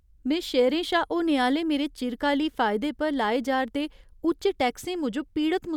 में शेयरें शा होने आह्‌ले मेरे चिरकाली फायदे पर लाए जा'रदे उच्च टैक्सें मूजब पीड़त